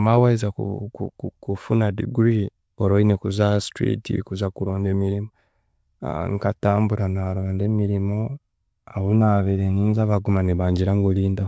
noomanya waaheza ku- ku- kufuna degree ora oine kuza aha street kuza kuronda emirimo nkatambura naaronda emirimo ahunaabiire ninza baguma nibangira ngu rindaho